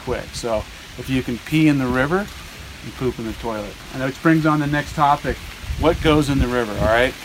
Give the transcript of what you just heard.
quick. So if you can pee in the river and poop in the toilet, and which brings on the next topic: what goes in the river? All right.